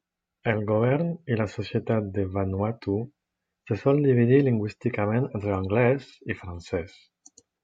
El govern i la societat de Vanuatu se sol dividir lingüísticament entre anglès i francès.